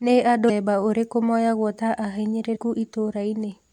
Nĩ andũ mũthemba ũrĩkũ moyagwo ta ahinyĩrĩrĩku itũra-inĩ